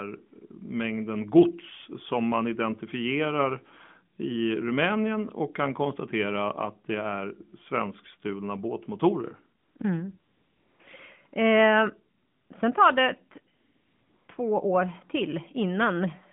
här mängden gods som man identifierar i Rumänien och kan konstatera att det är svenskstulna båtmotorer. Mm. Eh, sen tar det två år till innan eh,